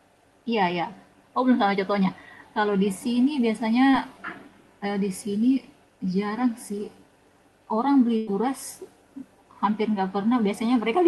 Iya iya. Oh, belum sama contohnya. Kalau di sini biasanya, eee, di sini jarang sih orang beli buras hampir nggak pernah, biasanya mereka